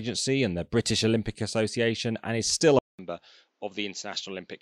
Agency and the British Olympic Association and is still a member of the International Olympic